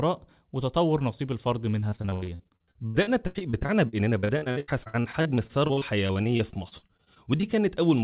وتطور نصيب الفرد منها سنويا بدأنا التحقيق بتاعنا بإننا بدأنا نبحث عن حجم الثروة الحيوانية في مصر ودي كانت أول